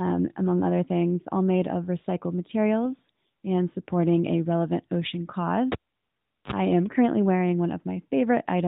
um, among other things, all made of recycled materials and supporting a relevant ocean cause. I am currently wearing one of my favorite items